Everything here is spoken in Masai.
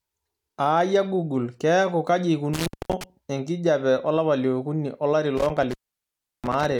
aayia google keeku kaji eikununou enkijiape olapa leokuni olari